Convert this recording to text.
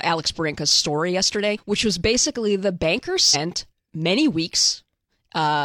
Alex Barinka's story yesterday, which was basically the banker spent many weeks uh,